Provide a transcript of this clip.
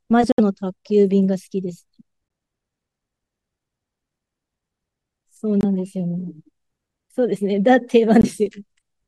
魔女の宅急便が好きです。そうなんですよね。そうですね。だってなですよ。